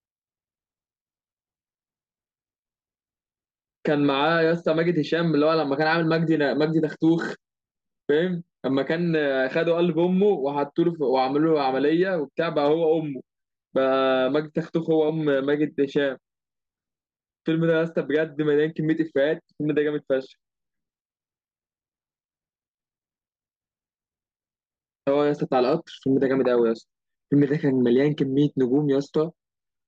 كان معاه يا اسطى ماجد هشام اللي هو لما كان عامل مجدي مجدي دختوخ فاهم لما كان آه، خدوا قلب امه وحطوا له في- وعملوا له عمليه وبتاع بقى هو امه بقى مجدي دختوخ هو ام ماجد هشام الفيلم ده يا اسطى بجد مليان كميه افيهات الفيلم ده جامد فشخ هو يا اسطى بتاع القطر الفيلم ده جامد قوي يا اسطى الفيلم ده كان مليان كميه نجوم يا اسطى